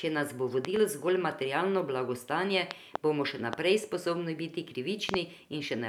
Če nas bo vodilo zgolj materialno blagostanje, bomo še naprej sposobni biti krivični in še